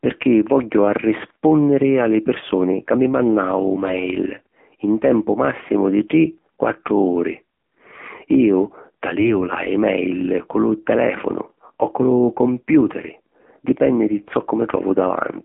pirchì vogghiu arrispùnniri a li pirsuni ca mi mànnanu mail, in tempu màssimu di tri - quattru uri. Iu talìu la e-mail cu lu telèfonu o cu lu compiùteri, dipenni di zoccu mi trovu davanti.